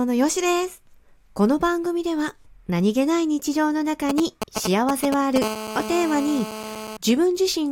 オのよしです。この番組では何気ない日常の中に幸せはあるをテーマに自分自身